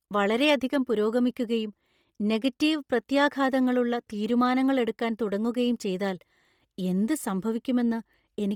വളരെയധികം പുരോഗമിക്കുകയും നെഗറ്റീവ് പ്രത്യാഘാതങ്ങളുള്ള തീരുമാനങ്ങൾ എടുക്കാൻ തുടങ്ങുകയും ചെയ്താൽ എന്ത് സംഭവിക്കുമെന്ന്